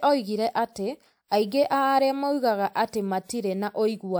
oigire atĩ, aingĩ a arĩa moigaga atĩ matirĩ na ũiguano